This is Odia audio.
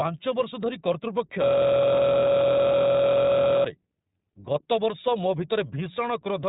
୫ ବର୍ଷ ଧରି କର୍ତ୍ତୃପକ୍ଷ ପରେ, ଗତ ବର୍ଷ ମୋ ଭିତରେ ଭୀଷଣ କ୍ରୋଧ